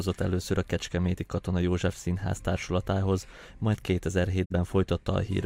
először a Kecskeméti Katona József Színház társulatához, majd 2007-ben folytatta a híres